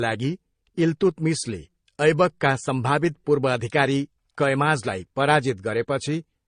लागि, इल्तुत्मिसले ऐबकका सम्भावित पूर्वअधिकारी कयमाजलाई पराजित गरेपछि